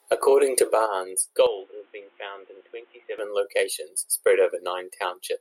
According to Barnes, gold has been found in twenty-seven locations spread over nine townships.